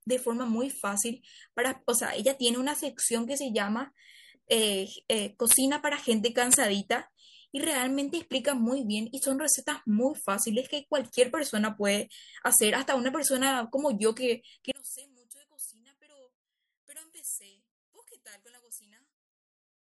de forma muy fácil para, o sea, ella tiene una sección que se llama eh, eh, cocina para gente cansadita y realmente explica muy bien y son recetas muy fáciles que cualquier persona puede hacer, hasta una persona como yo que, que no sé mucho de cocina, pero, pero empecé. ¿Vos qué tal con la cocina?